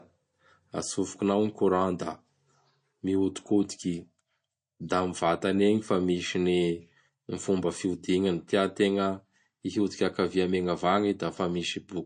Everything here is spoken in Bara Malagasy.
Atsofikinao gny courant da mihodikodiky i; da amin' gny vatany egny fa misy ny fomba fiodignany. Tiategna hiodiky akavia megnavagna i da fa misy bokotsy